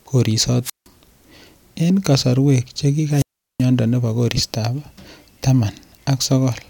korisoton en kasarwek Che ki miando nebo koristab taman ak sogol